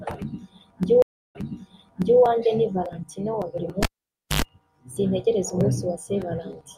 njye uwanjye ni Valentino wa buri sintegereza umunsi wa Saint Valentin”